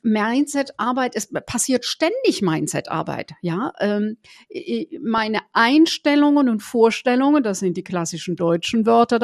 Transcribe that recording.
Mindset-Arbeit, es passiert ständig Mindset-Arbeit. Ja, ähm, meine Einstellungen und Vorstellungen, das sind die klassischen deutschen Wörter